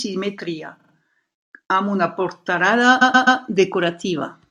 simetria, amb una portalada decorativa.